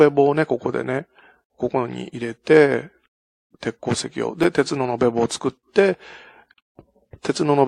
べ棒をね、ここでね、ここに入れて、鉄鉱石を。で、鉄の延べ棒を作って、鉄の延